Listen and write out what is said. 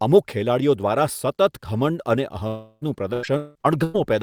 અમુક ખેલાડીઓ દ્વારા સતત ઘમંડ અને અહંકારનું પ્રદર્શન અણગમો